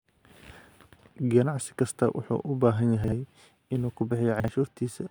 Ganacsi kastaa wuxuu u baahan yahay inuu ku bixiyo cashuurtiisa